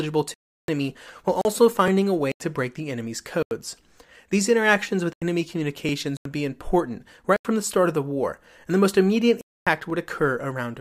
to enemy while also finding a way to break the enemy's codes. These interactions with enemy communications would be important right from the start of the war, and the most immediate impact would occur around